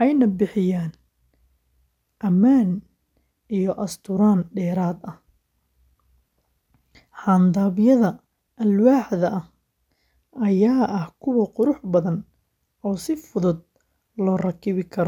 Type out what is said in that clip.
waxayna bixiyaan ammaan iyo asturnaan dheeraad ah. Xayndaabyada alwaaxda ah ayaa ah kuwo qurux badan oo si fudud loo rakibi karo,